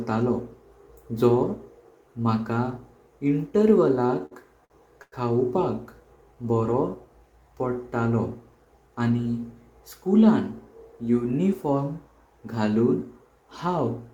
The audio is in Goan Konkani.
भरतलो। जो मका इंटरवाळाक खावपाक बरो पडतलो आणी स्कूलान यूनिफॉर्म घालून हाव